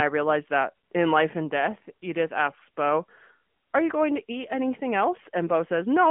I realized that in Life and Death, Edith asks Beau, Are you going to eat anything else? And Beau says, No,